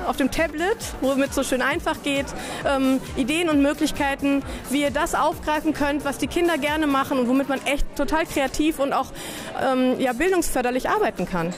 auf dem Tablet, womit es so schön einfach geht, angeht, ähm, Ideen und Möglichkeiten, wie ihr das aufgreifen könnt, was die Kinder gerne machen und womit man echt total kreativ und auch ähm, ja, bildungsförderlich arbeiten kann.